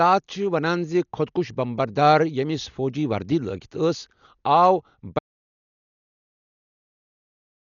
اِطلاعات چھِ ونٛان زِ خۄدکُش بم بردار، ییٚمِس فوجی وردی لٲگِتھ ٲس، آو